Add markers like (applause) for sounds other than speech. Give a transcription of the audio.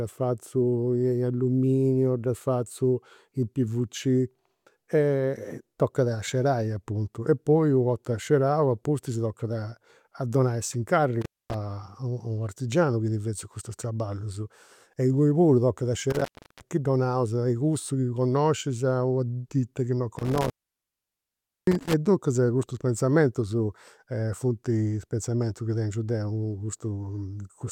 ddas fatzu in alluminio, ddas fatzu in pvc. E tocat a scerai, apuntu, e poi u' 'orta scerau, apustis, tocat a donai s'incarigu a u' artigianu chi ti fezit custus traballus. E inguni puru tocat a scerai, dd'onaus? A cussu chi connoscis, a una ditta chi non e duncas custus penzamentus funt is penzamentus chi tengiu deu in custu, (hesitation)